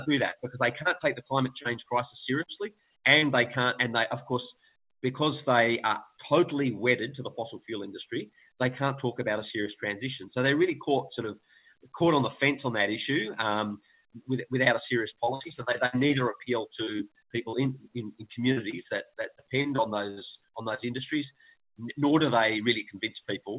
do that because they can't take the climate change crisis seriously. And they can't, and they, of course, because they are totally wedded to the fossil fuel industry, they can't talk about a serious transition. So they're really caught sort of caught on the fence on that issue. Um, with, without a serious policy. So they, they neither appeal to people in, in, in communities that, that depend on those on those industries, nor do they really convince people